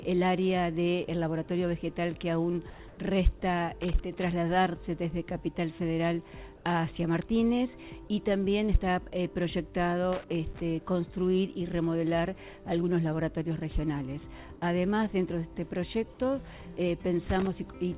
el área del laboratorio vegetal que aún resta este, trasladarse desde Capital Federal hacia Martínez y también está eh, proyectado este, construir y remodelar algunos laboratorios regionales. Además, dentro de este proyecto eh, pensamos y,